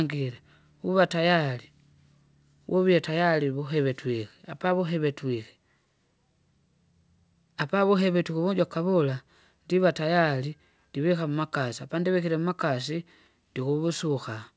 uvatayari, wuvie tayari vikive twighe apavuhive twighe. Apavuhive tukuhonjoka wula, ndiva tayari, ndivika mmakasi apandivikile mmakasi, ndikuvusuka,